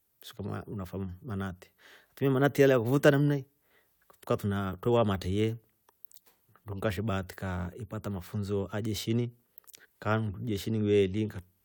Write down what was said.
si unafahamu manati manatia alayayakufuta namanaii tukawa tuna twe waa mateye ndo ngashebahatika ipata mafunso a jeshini ka ni jeshini ngiveli